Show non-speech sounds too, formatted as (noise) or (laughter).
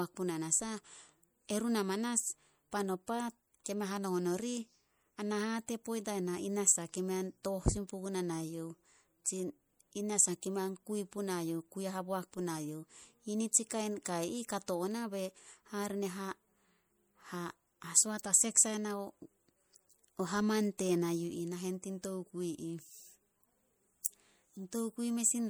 puna nasah, erun amanas, pan o paat ke me hanongon orih na hate poit dia na, i nasah kei mei an tooh sin puguna nai youh, tsi i nasah ke mei kui punai youh, kui haboak punai youh. Yi nitsi kain ka ih kato na be (unintelligible) ha- ha hasoat hasek sai nao haman tena (unintelligible) nahen tin tokui ih. In tokui mes in